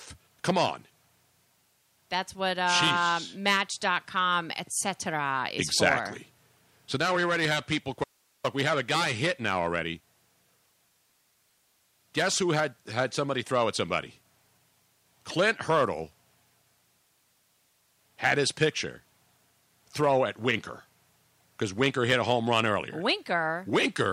Come on. That's what uh, Jeez. Match.com, etc. is Exactly. for. So now we already have people. Qu- look, we have a guy hit now already. Guess who had had somebody throw at somebody? Clint Hurdle had his picture throw at Winker because Winker hit a home run earlier. Winker. Winker,